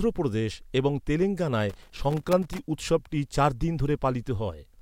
অন্ধ্রপ্রদেশ এবং তেলেঙ্গানায় সংক্রান্তি উৎসবটি চার দিন ধরে পালিত হয়।